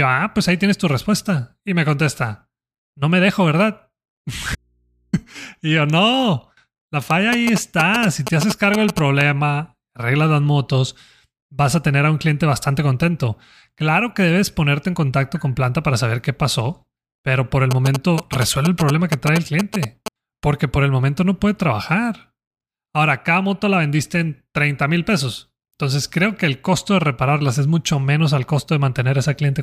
yo, ah, pues ahí tienes tu respuesta. Y me contesta, no me dejo, ¿verdad? y yo, no, la falla ahí está. Si te haces cargo del problema, arreglas las motos, vas a tener a un cliente bastante contento. Claro que debes ponerte en contacto con planta para saber qué pasó, pero por el momento resuelve el problema que trae el cliente, porque por el momento no puede trabajar. Ahora, cada moto la vendiste en 30 mil pesos. Entonces creo que el costo de repararlas es mucho menos al costo de mantener a esa cliente